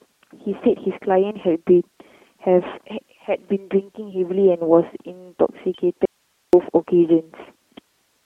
he said his client had been have had been drinking heavily and was intoxicated both occasions